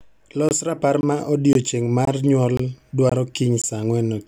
Los rapar ma odiechieng' mar nyuol dwaro kiny saa ang'wen